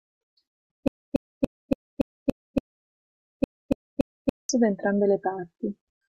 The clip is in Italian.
Il da entrambe le parti.